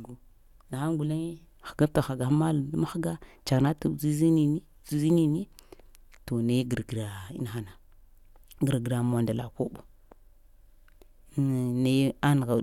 nahaŋ guleŋe həgabta-həga aŋ mallam da mahga tsaghɗat tə uzinini tə uzinini, to naye gr-gara nahana, gr-gra muwa nda la koɓo, n-naye angha